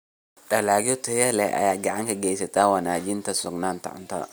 Dalagyo tayo leh ayaa gacan ka geysta wanaajinta sugnaanta cuntada.